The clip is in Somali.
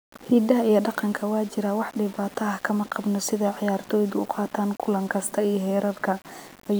"Hiddaha iyo dhaqanka waa jiraa, wax dhibaato ah kama qabno sida ciyaartoydu u qaataan kulan kasta iyo heerarka,"